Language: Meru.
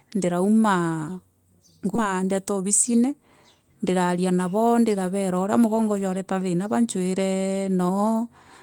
ndirauma ngugi ikurema ndeeta obisine ndeeta ndira aria nabo ndabaeera uria mugongo jwareeta thiina bancoire noo